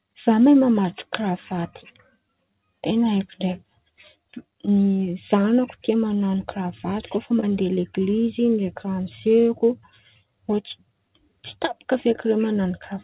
Za mahay mamatotro kravaty, ten̈a aiko ndraiky, ny zanako tia man̈ano kravaty kô fa mandeha leglizy ndraiky ramoseko, irô tsy tsy tapaka feky reo man̈ano kravaty